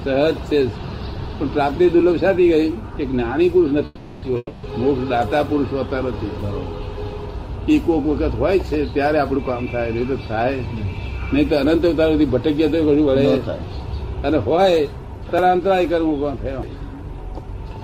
સહજ છે પણ પ્રાપ્તિ દુર્લભ સાથી ગઈ કે જ્ઞાની પુરુષ નથી મોક્ષ દાતા પુરુષ હોતા નથી એ કોક વખત હોય છે ત્યારે આપણું કામ થાય નહીં તો થાય નહીં તો અનંત અવતાર સુધી ભટક્યા તો કશું વળે અને હોય તરાંતરાય કરવું કોણ થયો